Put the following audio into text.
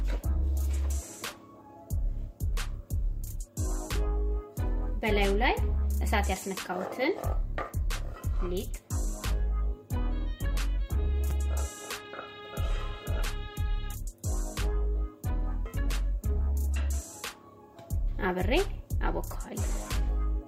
በላዩ ላይ እሳት ያስነካሁትን ሊጥ አብሬ አቦካዋለሁ።